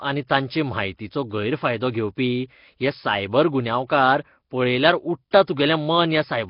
आनी तांचे म्हायतीचो गैरफायदो घेवपी हे सायबर गुन्यांवकार पळयल्यार उडटा तुगेलें मन ह्या सायबराच्या